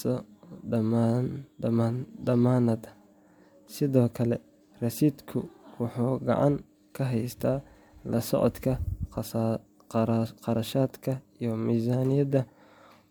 dammaanad. Sidoo kale, rasiidhku wuxuu gacan ka geystaa la socodka kharashaadka iyo miisaaniyadda